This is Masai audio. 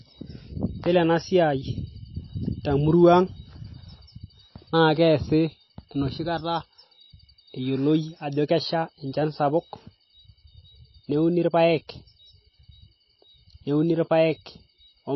Yiolo enasiai temurua ang', naa keesi enoshi kata eyioloi ajo kesha enchan sapuk, neuni irpaek, neuni irpaek